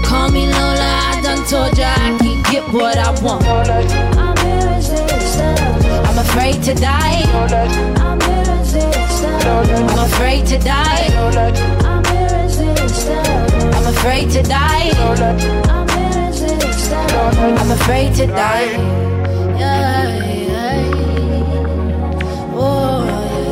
Call me Lola, I done told ya I can get what I want. I'm to irresistible. I'm afraid to die. I'm irresistible. I'm afraid to die. I'm irresistible. I'm afraid to die. I'm afraid to die. Yeah.